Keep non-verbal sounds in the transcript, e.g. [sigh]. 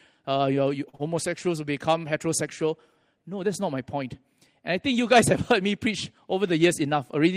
uh, you know, you, homosexuals will become heterosexual? No, that's not my point. And I think you guys [laughs] have heard me preach over the years enough, already